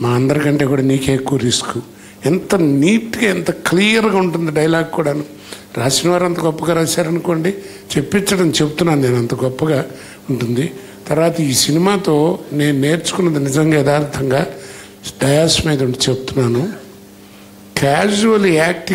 మా అందరికంటే కూడా నీకే ఎక్కువ రిస్క్ ఎంత నీట్గా ఎంత క్లియర్గా ఉంటుంది డైలాగ్ కూడాను రాసిన వారు అంత గొప్పగా రాశారనుకోండి చెప్పించడం చెప్తున్నాను నేను అంత గొప్పగా ఉంటుంది తర్వాత ఈ సినిమాతో నేను నేర్చుకున్నది నిజంగా యథార్థంగా డయాస్ మీద ఉండి చెప్తున్నాను క్యాజువల్ యాక్టింగ్